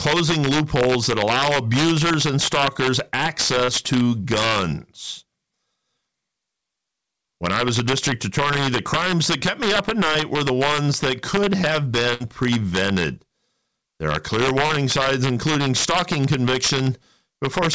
closing loopholes that allow abusers and stalkers access to guns. When I was a district attorney, the crimes that kept me up at night were the ones that could have been prevented. There are clear warning signs, including stalking conviction, before